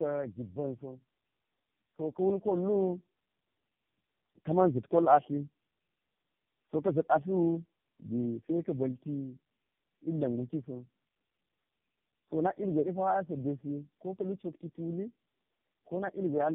ka gib ba̱nso, so ka̱ wul kolwu ka man zit kol a atli so ka̱ zit atl wu be se ka̱ ba̱lti llga̱ nguki so so nak ilgwe di pa asa̱ desi ko ka̱ lu cokti tuli ko nak ilgwe a